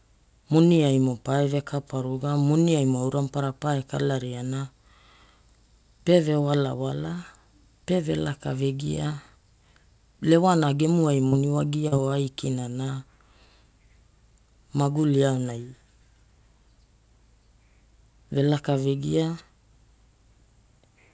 Moniaimo pae vekaparuga, moniaimo aura maparara pae kalaria na pe vewalawala, pe velaka vegia. Lewana gemuai moni wagia o aikina na maguli aonai velaka vegia,